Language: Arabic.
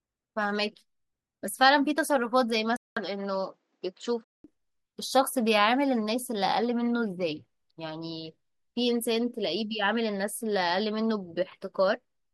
فاهماكي بس فعلا في تصرفات زي مثلا انه بتشوفي الشخص بيعامل الناس اللي اقل منه ازاي يعني في انسان تلاقيه بيعامل الناس اللي اقل منه باحتقار